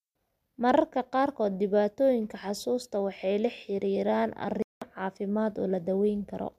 Mararka qaarkood dhibaatooyinka xusuusta waxay la xiriiraan arrimo caafimaad oo la daweyn karo.